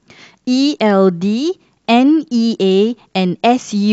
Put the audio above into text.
E L D N E A and S U